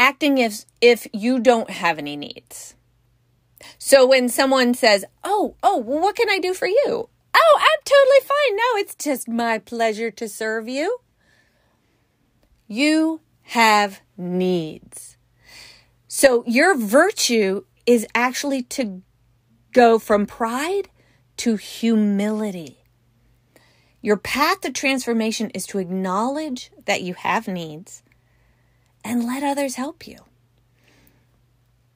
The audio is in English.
acting if if you don't have any needs. So when someone says, "Oh, oh, well, what can I do for you?" "Oh, I'm totally fine. No, it's just my pleasure to serve you." You have needs. So your virtue is actually to go from pride to humility. Your path to transformation is to acknowledge that you have needs and let others help you.